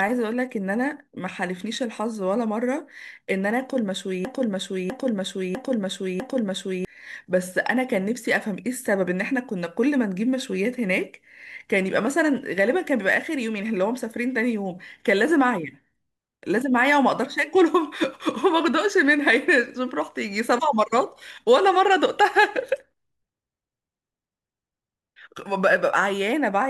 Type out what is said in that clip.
عايزه اقول لك ان انا ما حالفنيش الحظ ولا مره ان انا اكل مشويات بس انا كان نفسي افهم ايه السبب ان احنا كنا كل ما نجيب مشويات هناك كان يبقى مثلا غالبا كان بيبقى اخر يوم يعني اللي هو مسافرين تاني يوم كان لازم اعيا لازم معايا وما اقدرش اكل وما وما اقدرش منها يعني شوف رحت يجي سبع مرات ولا مره دقتها ببقى ببقى عيانه بعيا